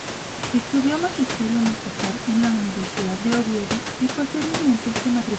Estudió Magisterio musical en la Universidad de Oviedo y posteriormente se